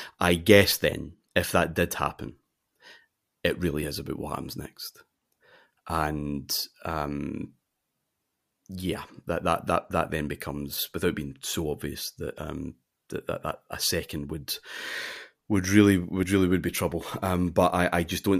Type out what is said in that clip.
I guess then, if that did happen, it really is about what happens next and um, yeah, that that that that then becomes without being so obvious that um, that, that, that a second would would really would really would be trouble. Um, but I, I just don't